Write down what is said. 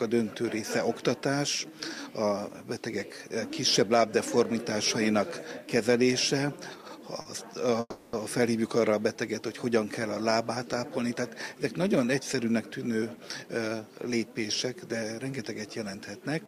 a döntő része oktatás, a betegek kisebb lábdeformitásainak kezelése, ha felhívjuk arra a beteget, hogy hogyan kell a lábát ápolni. Tehát ezek nagyon egyszerűnek tűnő lépések, de rengeteget jelenthetnek.